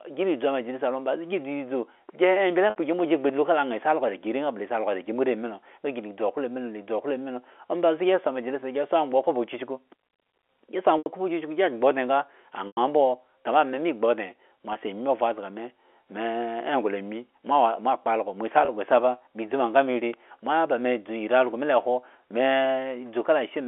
gi bi dzu amajialisa ombaze gi dzudzu embele kpo gi mbo gi gbi lukala aa asi algo da iri ngaaa mba ba la si algo da gi rii ame lo nga gi li dzu oklo mi lo le dzu oklomi lo ombaze gi soo amajalisa gi soo agba okhpo ba chucku gi soo angba ba chuchku gi abu odne nga areaa mbo kama ame mi gbu odne mosi ami ovro zga me me nglo ami ma kpa alyo mo si algo me si ba me dzu ma nga me ri aba me dzu nga ri algo mi khjo mee dzu kala ashe